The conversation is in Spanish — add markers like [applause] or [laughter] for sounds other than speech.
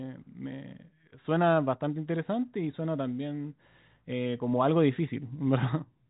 me suena bastante interesante y suena también eh, como algo difícil, [laughs] ¿verdad?